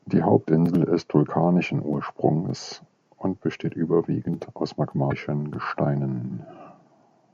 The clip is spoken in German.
Die Hauptinsel ist vulkanischen Ursprunges und besteht überwiegend aus magmatischen Gesteinen.